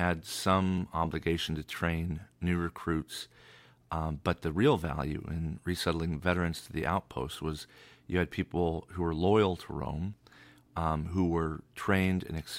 had some obligation to train new recruits. Um, but the real value in resettling veterans to the outposts was you had people who were loyal to Rome um, who were trained and